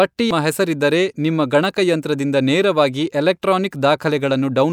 ಪಟ್ಟಿಯಲ್ಲಿ ಹೆಸರಿದ್ದರೆ, ನಿಮ್ಮ ಗಣಕಯಂತ್ರದಿಂದ ನೇರವಾಗಿ ಎಲೆಕ್ಟ್ರಾನಿಕ್ ದಾಖಲೆಗಳನ್ನು